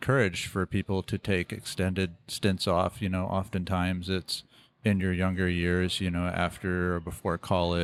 encouraged for people to take extended stints off. You know, oftentimes it's in your younger years, you know, after or before college